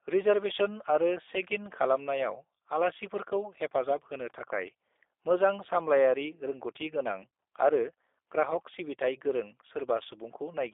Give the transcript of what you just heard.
रिसार्बेस'न आरो चेक-इन खालामनायाव आलासिफोरखौ हेफाजाब होनो थाखाय मोजां सामलायारि रोंग'थि गोनां आरो ग्राहक सिबिथाइ गोरों सोरबा सुबुंखौ